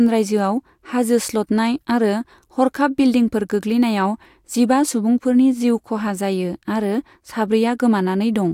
रायजोआव हाजो स्लोदनाय आरो हरखाब बिलदिंफोर गोगलैनायाव जिबा सुबुंफोरनि जिउ खहा जायो आरो साब्रैआ गोमानानै दं।